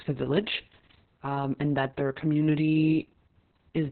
a village um, and that their community is